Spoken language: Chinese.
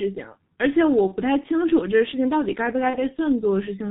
情。而且我不太清楚这个事情到底该不该算作是性